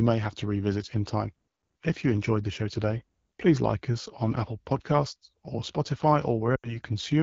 may have to revisit in time. If you enjoyed the show today, please like us on Apple Podcasts or Spotify or wherever consume